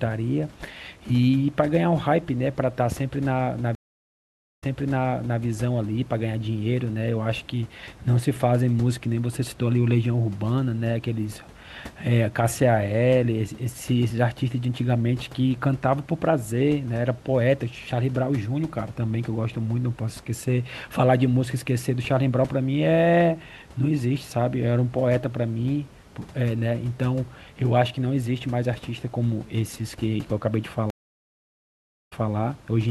putaria. E para ganhar um hype, né? Para estar sempre na, na visão ali, para ganhar dinheiro, né? Eu acho que não se fazem música, que nem você citou ali o Legião Urbana, né? Aqueles é, KCAL, es- esses esses artistas de antigamente que cantavam por prazer, né? Era poeta, Charlie Brown Jr., cara, também, que eu gosto muito, não posso esquecer. Falar de música e esquecer do Charlie Brown, para mim, é... Não existe, sabe? Era um poeta para mim, po- é, né? Então, eu acho que não existe mais artista como esses que, que eu acabei de falar. Hoje